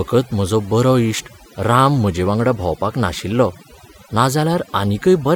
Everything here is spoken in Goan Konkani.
फकत म्हजो बरो इश्ट राम म्हजेवांगडा भोंवपाक नाशिल्लो, नाजाल्यार आनीकय